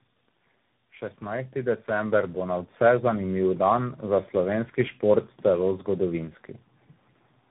Šestnajsti december bo nadvse zanimiv dan, za slovenski šport celo zgodovinski.